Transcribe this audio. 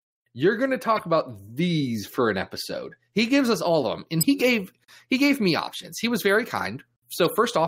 you're going to talk about these for an episode." He gives us all of them, and he gave he gave me options. He was very kind. So first off,